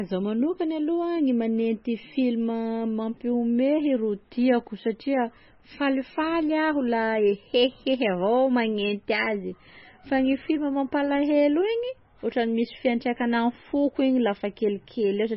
zaho manokany aloha gny manenty filma mampiomehy ro tiako satria falifaly aho la e hehihehy avao magnenty azy fa gny filma mampalahelo igny ohatran'ny misy fiantraikany am' foko igny lafa kelikely eo